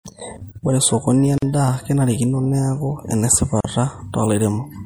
ore sokoni endaa kenarikino neeku enesipata toolairemok